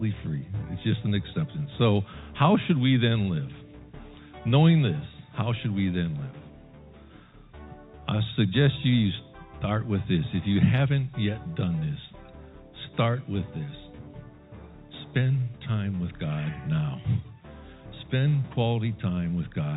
free. It's just an acceptance. So, how should we then live? Knowing this, how should we then live? I suggest you start with this. If you haven't yet done this, Start with this spend time with God now. Spend quality time with God